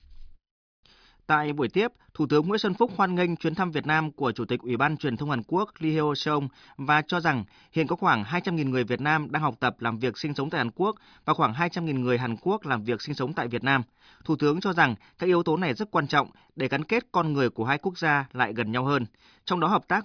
Tại buổi tiếp, Thủ tướng Nguyễn Xuân Phúc hoan nghênh chuyến thăm Việt Nam của Chủ tịch Ủy ban Truyền thông Hàn Quốc Lee Hyo Seong và cho rằng hiện có khoảng 200.000 người Việt Nam đang học tập làm việc sinh sống tại Hàn Quốc và khoảng 200.000 người Hàn Quốc làm việc sinh sống tại Việt Nam. Thủ tướng cho rằng các yếu tố này rất quan trọng để gắn kết con người của hai quốc gia lại gần nhau hơn, trong đó hợp tác